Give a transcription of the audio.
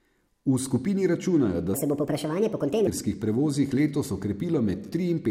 V skupini računajo, da se bo povpraševanje po kontejnerskih prevozih letos okrepilo med tri in